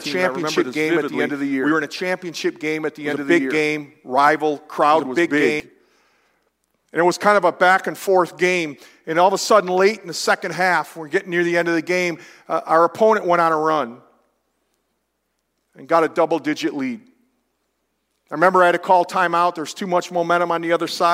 team, and I remember this vividly. We were in a championship game at the end of the year. It was a big game, rival, crowd was big. And it was kind of a back and forth game. And all of a sudden, late in the second half, we're getting near the end of the game, uh, our opponent went on a run and got a double digit lead. I remember I had to call timeout. There's too much momentum on the other side.